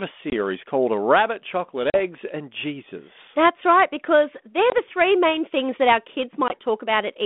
a series called Rabbit, Chocolate Eggs, and Jesus. That's right, because they're the three main things that our kids might talk about at